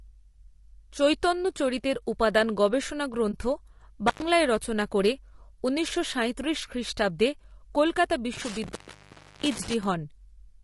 চৈতন্যচরিতের উপাদান গবেষণা গ্ৰন্থ বাংলায় রচনা করে ঊনিশশো সাঁইত্রিশ খ্রিষ্টাব্দে কলকাতা হন।